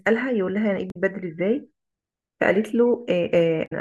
يسألها يقول لها انا ابني اتبدل ازاي فقالت له آه، آه،